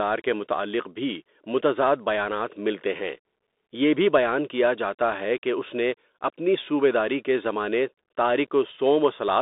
کے متعلق بھی متضاد بیانات ملتے ہیں یہ بھی بیان کیا جاتا ہے کہ اس نے اپنی صوبیداری کے زمانے تارک صوم و صلواۃ